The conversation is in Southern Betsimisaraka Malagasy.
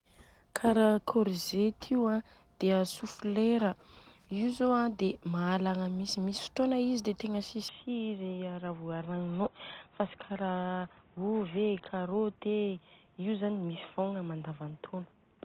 Kara kôrzety io a, dia a soflera, io zô an dia mahalagna misy. Misy fotôna izy dia tegna tsisy si izy ravô aragninô fa tsy kara, ovy e, karôty e, io zany misy fogna mandavantôna.